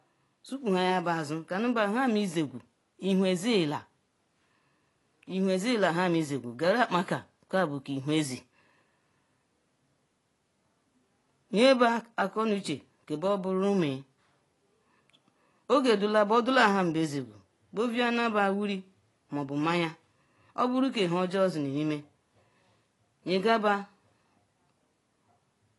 so kuyaya ba azu kanu baa nham Izigwu ehe zila ehe zila nham izizigwu garu akpan ka kar bu ke ehewe zi yeba akonuche kebaburume oge dula nhan bezigwu, bevuyana ba mini mobu mayia oburuke nhujor ziri nurime yekaba